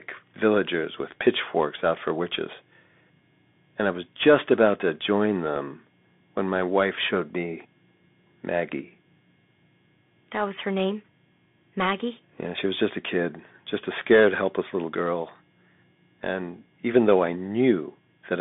villagers with pitchforks out for witches. And I was just about to join them when my wife showed me Maggie. That was her name? Maggie? Yeah, she was just a kid, just a scared, helpless little girl. And even though I knew that